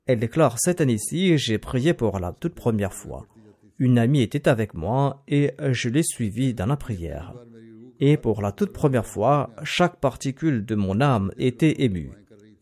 Elle déclare Cette année-ci, j'ai prié pour la toute première fois. Une amie était avec moi et je l'ai suivie dans la prière. Et pour la toute première fois, chaque particule de mon âme était émue.